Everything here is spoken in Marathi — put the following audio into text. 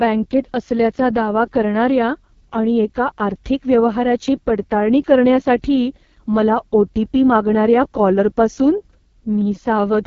बँकेत असल्याचा दावा करणाऱ्या आणि एका आर्थिक व्यवहाराची पडताळणी करण्यासाठी मला ओ. टी. पी. मागणाऱ्या कॉलरपासून मी सावध